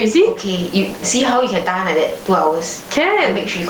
okay you see how you can tahan like that two hours I make sure you